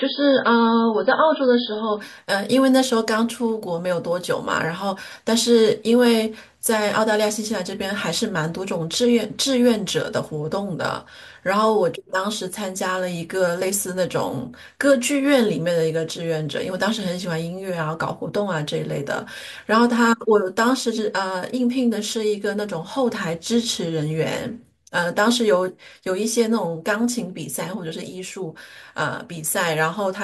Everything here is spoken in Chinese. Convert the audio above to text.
就是呃，我在澳洲的时候，呃，因为那时候刚出国没有多久嘛，然后但是因为在澳大利亚、新西兰这边还是蛮多种志愿志愿者的活动的，然后我就当时参加了一个类似那种歌剧院里面的一个志愿者，因为我当时很喜欢音乐啊、搞活动啊这一类的，然后他我当时是呃应聘的是一个那种后台支持人员。呃，当时有有一些那种钢琴比赛或者是艺术呃比赛，然后他